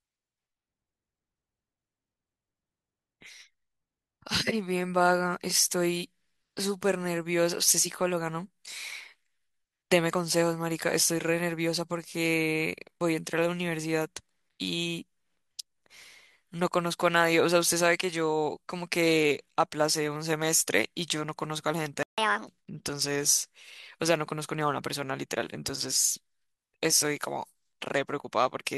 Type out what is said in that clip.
Ay, bien vaga, estoy súper nerviosa. Usted es psicóloga, ¿no? Deme consejos, marica. Estoy re nerviosa porque voy a entrar a la universidad y no conozco a nadie. O sea, usted sabe que yo como que aplacé un semestre y yo no conozco a la gente de abajo. Entonces, o sea, no conozco ni a una persona literal. Entonces, estoy como re preocupada porque